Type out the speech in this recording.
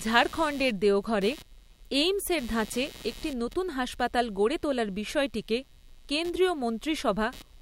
ঝাড়খণ্ডের দেওঘরে এইমসের ধাঁচে একটি নতুন হাসপাতাল গড়ে তোলা বিষয়টিকে কেন্দ্রীয় মন্ত্রিসভা